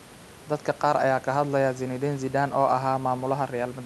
Dadka qaar ayaa ka hadlaya Zinedine Zidane oo ahaa maamulaha Real